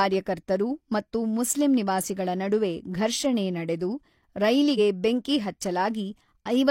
ಕಾರ್ಯಕರ್ತರು ಮತ್ತು ಮುಸ್ಲಿಂ ನಿವಾಸಿಗಳ ನಡುವೆ ಘರ್ಷಣೆ ನಡೆದು, ರೈಲಿಗೆ ಬೆಂಕಿ ಹಚ್ಚಲಾಗಿ